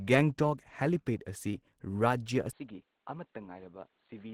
Gangtok helipad ꯑꯁꯤ ꯔꯥꯖ꯭ꯌ ꯑꯁꯤꯒꯤ ꯑꯃꯠꯇ ꯉꯥꯏꯔꯕ